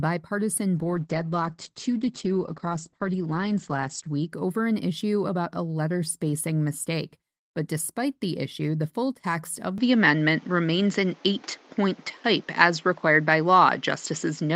bipartisan board deadlocked 2 to 2 across party lines last week over an issue about a letter spacing mistake. But despite the issue, the full text of the amendment remains an eight point type as required by law, justices noted